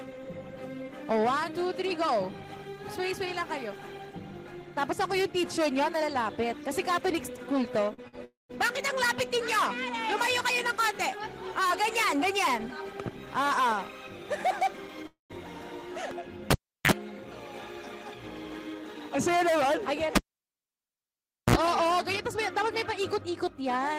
Oh, one, two, three, go. Sway-sway lang kayo. Tapos ako yung teacher niyo, nalalapit. Kasi Catholic school to. Bakit ang lapit ninyo? Lumayo kayo ng konti. Ah, ganyan, ganyan. Ah, ah. Ang saya naman. Ay, yan Oo, oh, ganyan. Tapos may, dapat may paikot-ikot yan.